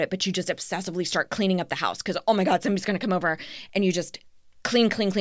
it, but you just obsessively start cleaning up the house because, oh my God, somebody's going to come over. And you just clean, clean, clean,